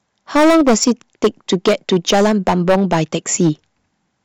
how long does it take to get to Jalan Bumbong by taxi